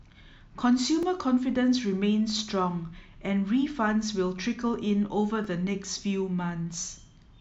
consumer confidence remains strong and refunds will trickle in over the next few months